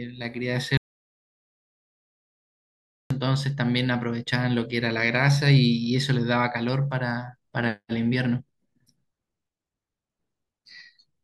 la cría de cerdos entonces también aprovechaban lo que era la grasa y, y eso les daba calor para, para el invierno.